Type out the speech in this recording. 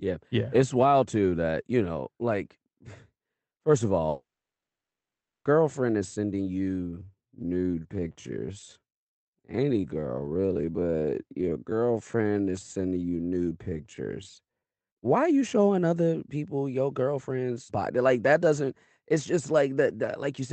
Yeah. Yeah. It's wild too that, you know, like first of all, girlfriend is sending you nude pictures any girl really, but your girlfriend is sending you nude pictures. Why are you showing other people your girlfriend's body? Like that doesn't. It's just like that. Like you